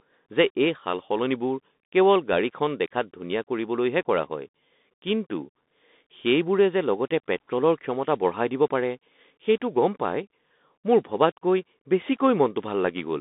যে এই সালসলনিবোৰ কেৱল গাড়ীখন দেখাত ধুনীয়া কৰিবলৈহে কৰা হয় কিন্তু সেইবোৰে যে লগতে পেট্ৰ’লৰ ক্ষমতা বঢ়াই দিব পাৰে সেইটো গম পাই মোৰ ভবাতকৈ বেছিকৈ মনটো ভাল লাগি গ'ল।